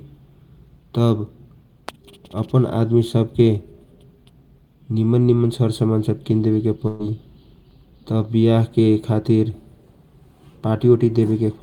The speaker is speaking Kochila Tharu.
तब अपन आदमी सब के निमन निमन सरसामान सब देवेके परी तब विहा के खातिर पार्टी ओटी देवेके